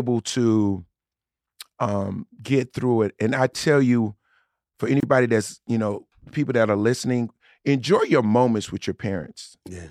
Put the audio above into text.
able to um, get through it. And I tell you, for anybody that's you know people that are listening, enjoy your moments with your parents. Yeah.